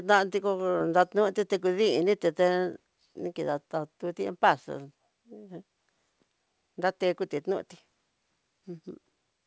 tanti kó, nrañoti tikudiniti teté ni kidata tutí en paz, ratekuti ño'oti uj.